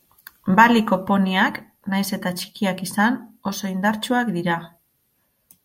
Baliko poniak, nahiz eta txikiak izan, oso indartsuak dira.